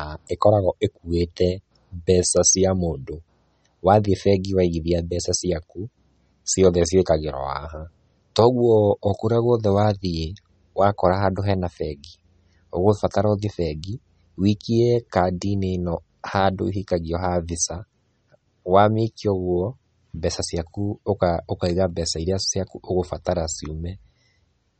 ĩkoragwo ĩkuĩte mbeca cia mũndũ, wathiĩ bengi waigithia mbeca ciaku, ciothe ciĩkagĩrwo haha, toguo o kũrĩa guothe wathiĩ, wakora handũ hena bengi, ũgũbatara ũthiĩ bengi, ũikie kandi ĩno handũ ĩikagio ha Visa, wamĩikia ũguo mbeca ciaku ũkaiga mbeca iria ciaku ũgũbatara ciume.